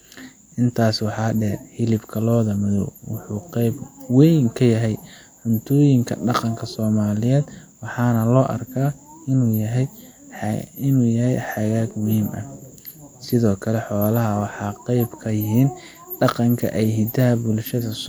Intaas waxaa dheer, hilibka lo'da madow wuxuu qayb weyn ka yahay cuntooyinka dhaqanka ee Soomaaliyeed, waxaana loo arkaa inuu yahay xagaag muhiim ah. Sidoo kale, xoolaha waxay qayb ka yihiin dhaqanka iyo hidaha bulshada